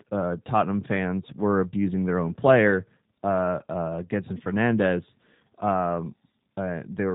uh, Tottenham fans were abusing their own player, uh, uh, Gedson Fernandes. Um, uh, they were